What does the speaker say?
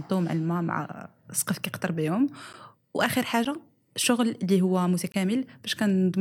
الضوء مع الماء مع السقف كيقطر بهم واخر حاجه شغل اللي هو متكامل باش كنضمنوا